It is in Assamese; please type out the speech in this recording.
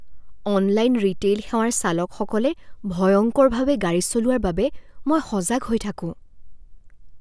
অনলাইন ৰিটেইল সেৱাৰ চালকসকলে ভয়ংকৰভাৱে গাড়ী চলোৱাৰ বাবে মই সজাগ হৈ থাকোঁ।